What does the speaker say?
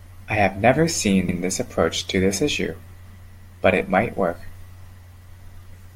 I have never seen this approach to this issue, but it might work.